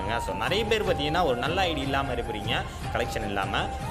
so நிறைய பேர் பார்த்தீங்கன்னா ஒரு நல்ல ஐடி இல்லாமல் இருக்கிறீங்க கலெக்ஷன் இல்லாமல்